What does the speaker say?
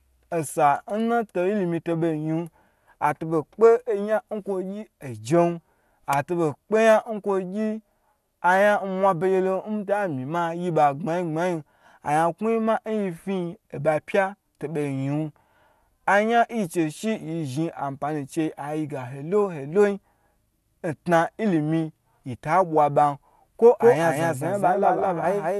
n ilimi to boi yin atobo zhin akpeyan kwo gyi ge ojan n, atobu akpu, ayan mwa begye n mita mi ma yi ba gbayin gbayin, ayan ku nyi fiyin obapya to bei nyn, ayan nyi che she anpani chei yi gni ge helo helo yin, n tna ilimi yita bwa bau kwo ayan zhna ozhna